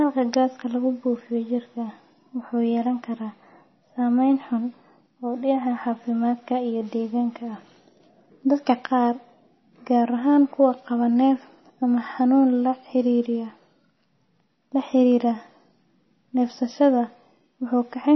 gaaska lagu buufiyo jirka wuxuu yeelan karaa saameyn xun oo dhinaca caafimaadka iyo deegaanka ah. Dadka qaar, gaar ahaan kuwa qaba neef ama xanuun la xiriira neefsashada, wuxuu kicin